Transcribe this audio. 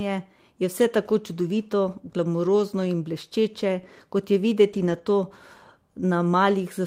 je vse tako čudovito, glamurozno in bleščeče, kot je videti nato na malih